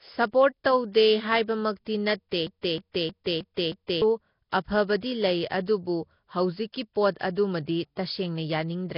Support ꯇꯧꯗꯦ ꯍꯥꯏꯕꯃꯛꯇꯤ ꯅꯠꯇꯦ, ꯑꯐꯕꯗꯤ ꯂꯩ ꯑꯗꯨꯕꯨ ꯍꯧꯖꯤꯛꯀꯤ ꯄꯣꯠ ꯑꯗꯨꯃꯗꯤ ꯇꯁꯦꯡꯅ ꯌꯥꯅꯤꯡꯗ꯭ꯔꯦ꯫